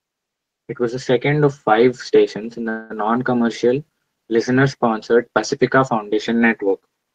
It was the second of five stations in the non-commercial, listener-sponsored Pacifica Foundation network.